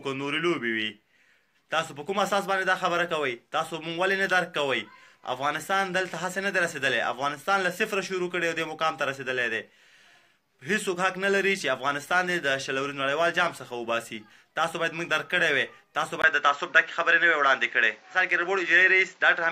که نورې لوبې وي تاسو په کوم اساس باندې دا خبره کوئ تاسو مونږ ولې نه درک کوئ افغانستان دلته هڅه نه درسیدلې افغانستان له صفر شروع کړي او د مقام ته رسیدلې دی هیڅوک حق نه لري چې افغانستان د شلوري نړیوال جام څخه وباسي تاسو باید موږ درکړې وې تاسو باید د تعصب ډکې خبرې نه وړاندې کړې افغانستان کې ربوډ اجرایي رئیس ډاکټر